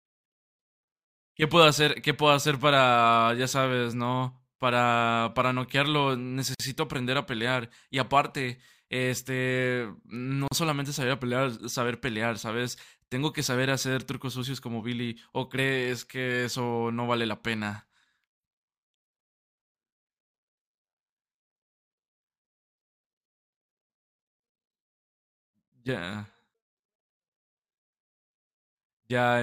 ¿Qué puedo hacer? ¿Qué puedo hacer para, ya sabes, no? Para, para noquearlo, necesito aprender a pelear. Y aparte, este, no solamente saber a pelear, saber pelear, ¿sabes? Tengo que saber hacer trucos sucios como Billy. ¿O crees que eso no vale la pena? Ya. Yeah. Ya,